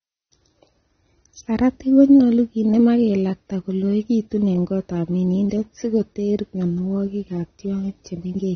Saratik konyolu kinem ak kelakta koloekitun en gotab minindet, sikoteer mionwogik ab tiongik che mengechen.